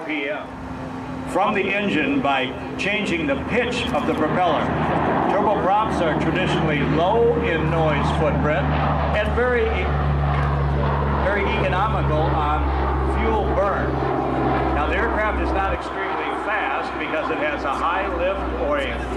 RPM from the engine by changing the pitch of the propeller. Turboprops are traditionally low in noise footprint and very, very economical on fuel burn. Now the aircraft is not extremely fast because it has a high lift or a